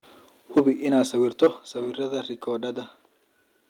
Hubi inaad sawirto sawirada rikoodhada.